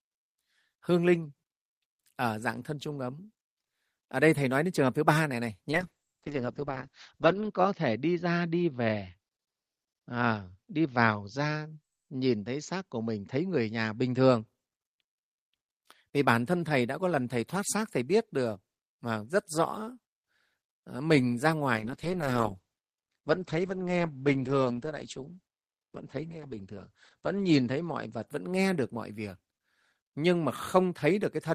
hương linh ở ờ, dạng thân trung ấm ở đây thầy nói đến trường hợp thứ ba này này nhé cái trường hợp thứ ba vẫn có thể đi ra đi về à, đi vào ra nhìn thấy xác của mình thấy người nhà bình thường vì bản thân thầy đã có lần thầy thoát xác thầy biết được mà rất rõ ờ, mình ra ngoài nó thế nào vẫn thấy vẫn nghe bình thường thưa đại chúng vẫn thấy nghe bình thường vẫn nhìn thấy mọi vật vẫn nghe được mọi việc nhưng mà không thấy được cái thân